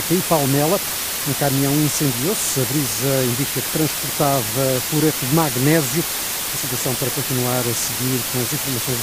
e Palmela. Um caminhão incendiou-se. A brisa indica que transportava fluoreto de magnésio. Uma situação para continuar a seguir com as informações